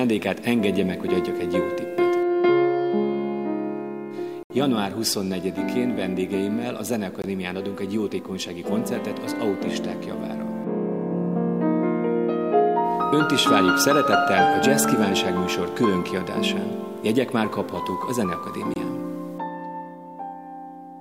ajándékát, engedje meg, hogy adjak egy jó tippet. Január 24-én vendégeimmel a Zeneakadémián adunk egy jótékonysági koncertet az autisták javára. Önt is várjuk szeretettel a Jazz Kívánság műsor külön kiadásán. Jegyek már kaphatók a Zeneakadémián.